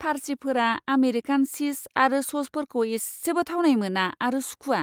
फारसिफोरा American चीज आरो स'सफोरखौ इसेबो थावनाय मोना आरो सुखुवा।